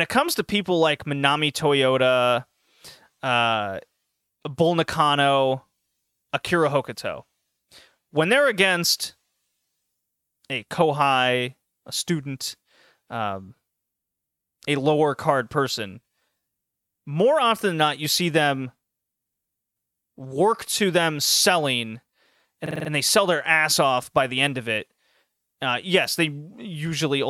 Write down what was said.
it comes to people like Manami Toyota, uh, Bull Nakano, Akira Hokuto, when they're against a Kohai, a student, um, a lower card person, more often than not, you see them work to them selling and they sell their ass off by the end of it. Uh, yes, they usually